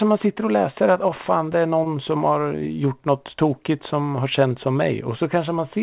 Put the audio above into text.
man sitter och läser att oh, fan, det är någon som har gjort något tokigt som har känt som mig. Och så kanske man ser